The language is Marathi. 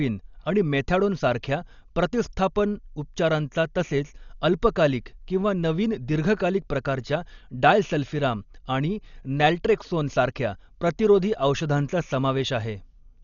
आणि मेथॅडोन सारख्या प्रतिस्थापन उपचारांचा तसेच अल्पकालिक किंवा नवीन दीर्घकालिक प्रकारच्या डायसल्फिराम आणि नॅलट्रेक्सोन सारख्या प्रतिरोधी औषधांचा समावेश आहे.